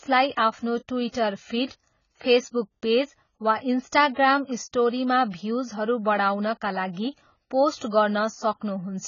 यसलाई आफ्नो Twitter feed, Facebook page, वा इन्स्टाग्राम स्टोरीमा भ्युजहरू बढाउनका लागि पोस्ट गर्न सक्नुहुन्छ।